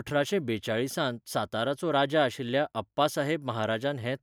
अठराशे बावेचाळीस त साताराचो राजा आशिल्ल्या अप्पासाहेब महाराजान हें